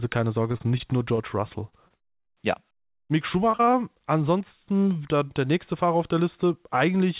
Also keine Sorge, es ist nicht nur George Russell. Mick Schumacher, ansonsten da, der nächste Fahrer auf der Liste, eigentlich